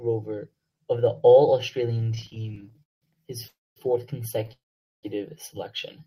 ruck-rover of the All-Australian team, his fourth consecutive selection.